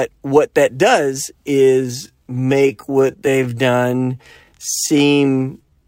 what that does is make what they've done seem